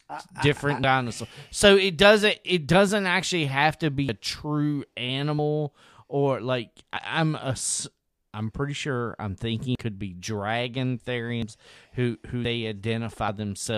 different dinosaur. So it doesn't it doesn't actually have to be a true animal or like I, I'm a I'm pretty sure I'm thinking could be dragon theriums who who they identify themselves